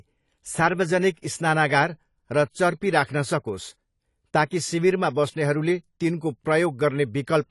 सार्वजनिक स्नानगार र चर्पी राख्न सकोस् ताकि शिविरमा बस्नेहरूले तिनको प्रयोग गर्ने विकल्प